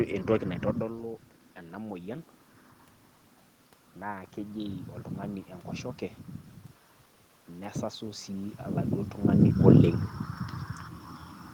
entoki naitodolu ena moyian naa kejeyu oltungani enkosheke nesasu si alangu oltungani,